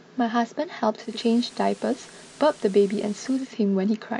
my husband helped to change diapers burp the baby and soothe him when he cried